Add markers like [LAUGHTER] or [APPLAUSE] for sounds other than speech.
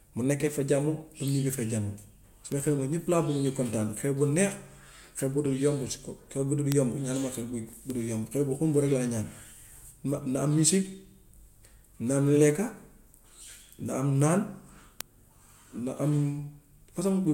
mu nekkee fa jàmm mu ñibbee fa jàmm. Sama xew moom ñëpp laa bugg ñu kontaan xew bu neex, xew bu dul yomb ci kooku xew bu dul yomb ñaanu ma xew buy bu dul yomb xew bu xumb rek laay ñaan na na am musique na am lekka na am naan na am [UNINTELLIGIBLE] lu